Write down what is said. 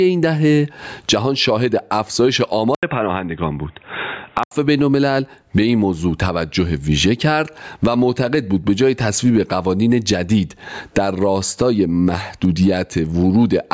این دهه جهان شاهد افزایش آمار پناهندگان بود اف بین به این موضوع توجه ویژه کرد و معتقد بود به جای تصویب قوانین جدید در راستای محدودیت ورود